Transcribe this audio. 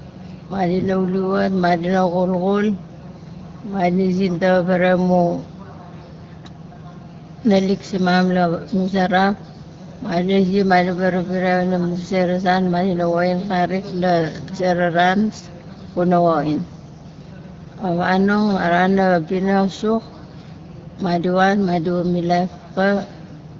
madina wuli wat madina xulxul, madina zivaraxai amu naalik zimam la nguzaraf madi zi madina varavirai wana mun se razan madina woxin karik la zera ran kuna woxin ka vanong a ran bina xa suk madi wan madi wa milaif ka